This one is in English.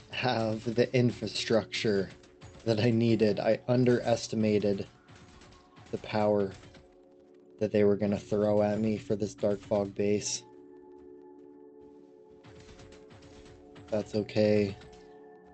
have the infrastructure that I needed. I underestimated the power that they were going to throw at me for this Dark Fog base. That's okay.